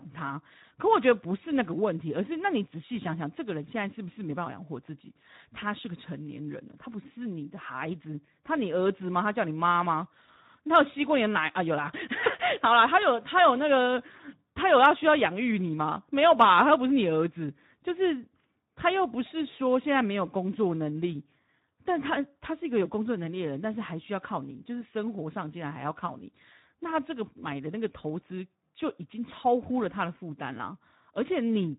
他。可我觉得不是那个问题，而是那你仔细想想，这个人现在是不是没办法养活自己？他是个成年人了，他不是你的孩子，他你儿子吗？他叫你妈吗？他有吸过你的奶啊？有啦，好啦，他有他有那个他有要需要养育你吗？没有吧？他又不是你儿子，就是他又不是说现在没有工作能力。但他他是一个有工作能力的人，但是还需要靠你，就是生活上竟然还要靠你，那他这个买的那个投资就已经超乎了他的负担啦，而且你